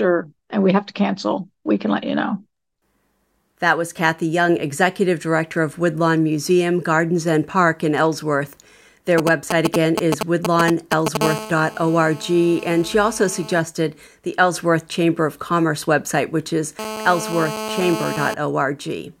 and we have to cancel, we can let you know. That was Kathy Young, Executive Director of Woodlawn Museum, Gardens and Park in Ellsworth. Their website again is woodlawnellsworth.org. And she also suggested the Ellsworth Chamber of Commerce website, which is ellsworthchamber.org.